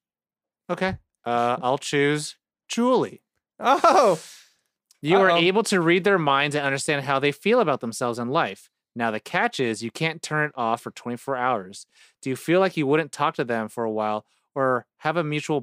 Okay. Uh, I'll choose Julie. Oh. You are Uh-oh. able to read their minds and understand how they feel about themselves in life. Now, the catch is you can't turn it off for 24 hours. Do you feel like you wouldn't talk to them for a while or have a mutual